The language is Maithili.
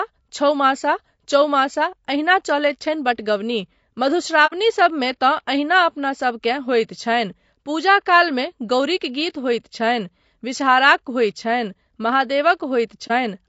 छओमासा, चौमासा, एहिना चलैत छनि बटगवनी। मधुश्रावणीसबमे तँ एहिना अपनासबकेँ होइत छनि। पूजा कालमे गौरीक गीत होइत छनि, विषहाराक होइत छनि, महादेवक होइत छनि